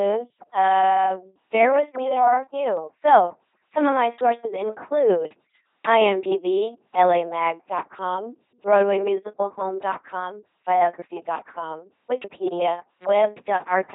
Uh, bear with me, there are a few. So, some of my sources include IMDb, LAMag.com, BroadwayMusicalHome.com, biography.com, Wikipedia, web.archive.org,